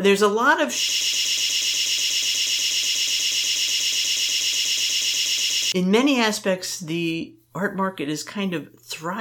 there's a lot of in many aspects, the art market is kind of